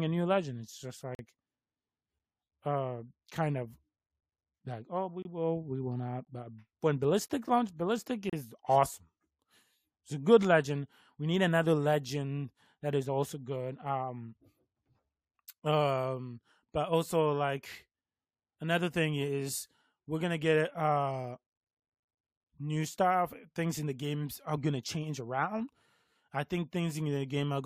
a new legend. It's just like uh kind of like, oh we will, we will not. But when Ballistic launched, Ballistic is awesome. It's a good legend. We need another legend that is also good. Um um, but also like another thing is we're gonna get uh new stuff. Things in the games are gonna change around. I think things in the game are